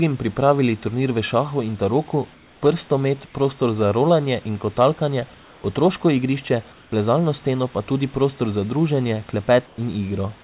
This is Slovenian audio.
pripravili turnir v šahu in taroku, prstomet, prostor za rolanje in kotalkanje, otroško igrišče, plezalno steno, pa tudi prostor za druženje, klepet in igro.